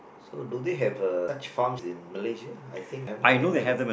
so do they have uh such farm in Malaysia I think have not never